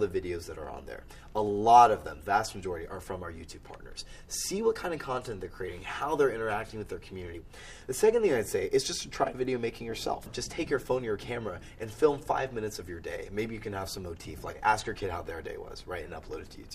the videos that are on there. A lot of them, vast majority, are from our YouTube partners. See what kind of content they're creating, how they're interacting with their community. The second thing I'd say is just to try video making yourself. Just take your phone your camera camera and film five minutes of your day. Maybe you can have some motif, like ask your kid how their day was, right, and upload it to YouTube.